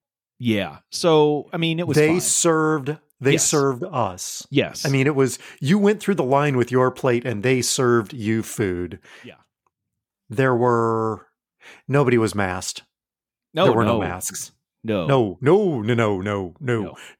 Yeah. So I mean, it was they fine. served they yes. served us. Yes. I mean, it was you went through the line with your plate, and they served you food. Yeah. There were nobody was masked. No, there were no, no masks. No. No, no, no, no, no, no,